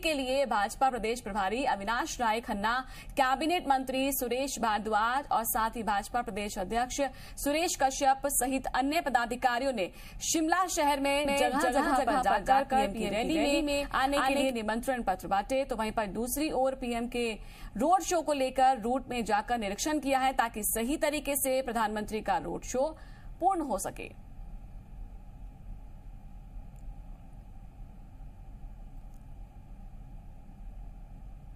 के लिए भाजपा प्रदेश प्रभारी अविनाश राय खन्ना कैबिनेट मंत्री सुरेश भारद्वाज और साथ ही भाजपा प्रदेश अध्यक्ष सुरेश कश्यप सहित अन्य पदाधिकारियों ने शिमला शहर में जगह जगह पर जाकर पीएम की रैली में आने के लिए निमंत्रण पत्र बांटे तो वहीं पर दूसरी ओर पीएम के रोड शो को लेकर रूट में जाकर निरीक्षण किया है ताकि सही तरीके से प्रधानमंत्री का रोड शो पूर्ण हो सके